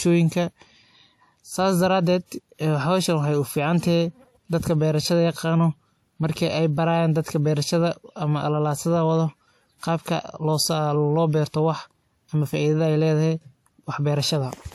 bulshooyinka sas daradeed hawshan waxay u fiicantehe dadka beerashada yaqano marka ay barayan dadka beerashada ama alalaasada wado qaabka loo beerto wax ama faaidada ay leedahay waxbeerashada.